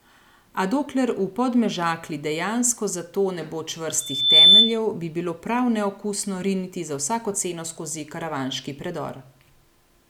A dokler v Podmežakli dejansko za to ne bo čvrstih temeljev, bi bilo prav neokusno riniti za vsako ceno skozi Karavanški predor.